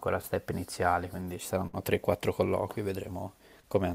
ancora a step iniziali, quindi ci saranno 3-4 colloqui, vedremo come